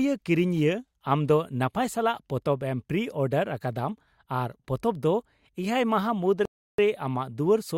ᱠᱤᱨᱤᱧᱤᱭᱟᱹ ! ᱟᱢ ᱫᱚ ᱱᱟᱯᱟᱭ ᱥᱟᱞᱟᱜ ᱯᱛᱚᱵ ᱮᱢ ᱯᱨᱤᱼᱚᱰᱟᱨ ᱟᱠᱟᱫᱟᱢ ᱟᱨ ᱯᱚᱛᱚᱵ ᱫᱚ ᱮᱭᱟᱭ ᱢᱟᱦᱟ ᱢᱩᱫᱽᱨᱮ ᱟᱢᱟᱜ ᱫᱩᱣᱟᱹᱨ ᱥᱳᱨ